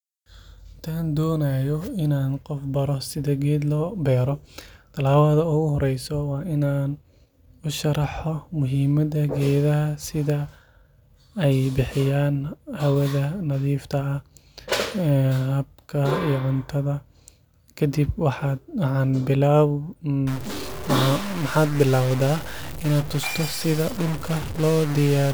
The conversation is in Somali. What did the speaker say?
Haddii aad dooneyso inaad qof baro sida geed loo beero, talaabada ugu horreysa waa in aad u sharaxdo muhiimadda geedaha sida in ay bixiyaan hawada nadiifta ah, hadhka iyo cunto. Kadib waxaad bilowdaa inaad tuso sida dhulka loo diyaariyo